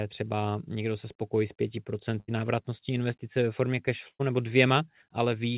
třeba někdo se spokojí s 5% návratností investice ve formě cashflow nebo dvěma, ale ví,